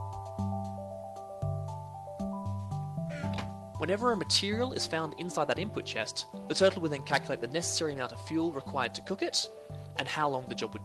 Whenever a material is found inside that input chest, the turtle will then calculate the necessary amount of fuel required to cook it, and how long the job would